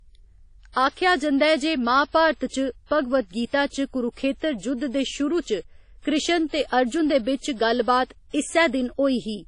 आखेआ जंदा ऐ जे महाभारत च भगवद् गीता च कुरुखेतर जुद्ध दे शुरु च कृश्ण ते अर्जुन दे बिच्च गल्ल बात इस्सै दिन होई ही।